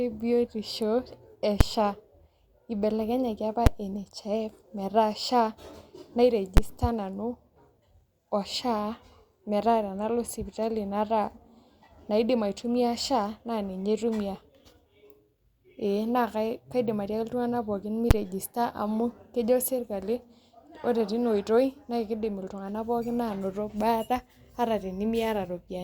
ee biotisho ee SHA ebelekenyaki apa NHIF meta sha nai register nanu metaa tenalo sipitali naidim aitumia SHA naa ninye aitumia ee naa kaidim atiaki iltung'anak pooki mei register amu kijo sirkali ore teina oitoi naa keidim iltung'anak pookin ainoto baata ata tenimiata iropiyiani.